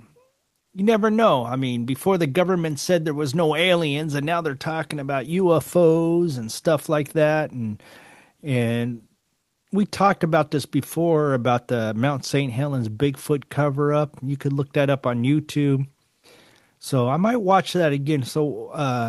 you never know. I mean, before the government said there was no aliens, and now they're talking about UFOs and stuff like that. And and we talked about this before about the Mount St. Helens Bigfoot cover up. You could look that up on YouTube. So I might watch that again. So uh,